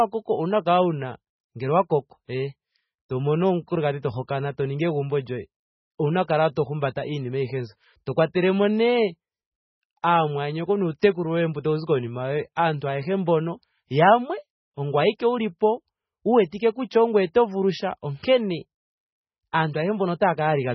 wa koko owuna oku kala wuna. ngele owa koko. ee. yo mono omukulukadhi to hokana. to nigi egumbo lyoye. owuna oku kala to humbata iiinima ayihe mbyo. To kwatele mo nee aamwanyoko nuutekulu woye mbu tawu zi konima yoye. aantu ayehe mbono yamwe. ongoye awike wu lipo. wu witike kutya ongoye to vulu sha. onkene aantu ayehe mbono otaa kala ashike ya